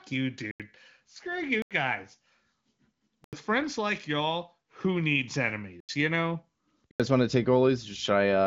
you, dude. Screw you guys. With friends like y'all, who needs enemies, you know? You guys want to take goalies? Should I